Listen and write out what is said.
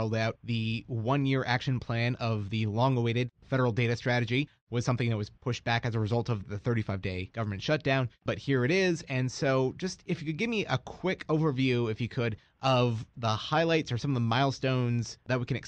rolled out the one year action plan of the long awaited federal data strategy was something that was pushed back as a result of the 35 day government shutdown. But here it is. And so, just if you could give me a quick overview, if you could, of the highlights or some of the milestones that we can